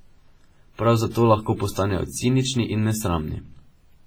Prav zato lahko postanejo cinični in nesramni.